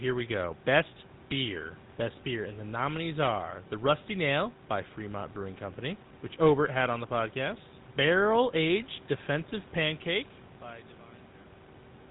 here we go. Best beer. Best beer. And the nominees are The Rusty Nail by Fremont Brewing Company, which Obert had on the podcast, Barrel Aged Defensive Pancake by Divine Barrel Brewing Company,